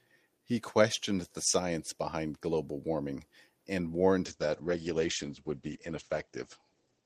He questioned the science behind global warming, and warned that regulations would be ineffective.